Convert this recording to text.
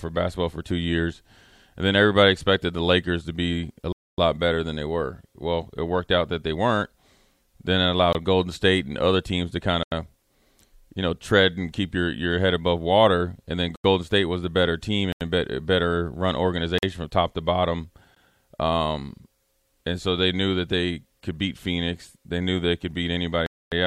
for basketball for two years. And then everybody expected the Lakers to be a lot better than they were. Well, it worked out that they weren't. Then it allowed Golden State and other teams to kind of, you know, tread and keep your, your head above water. And then Golden State was the better team and be- better run organization from top to bottom. Um, and so they knew that they could beat Phoenix. They knew they could beat anybody